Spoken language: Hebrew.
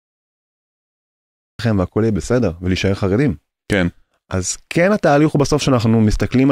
אחריכם והכול יהיה בסדר, ולהישאר חרדים. כן. אז כן התהליך הוא בסוף שאנחנו מסתכלים